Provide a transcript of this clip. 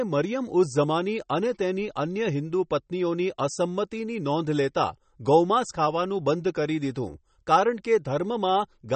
મરિયમ ઉઝ ઝમાની અને તેની અન્ય હિન્દુ પત્નીઓની અસંમતિની નોંધ લેતા ગોમાંસ ખાવાનું બંધ કરી દીધું કારણ કે ધર્મમાં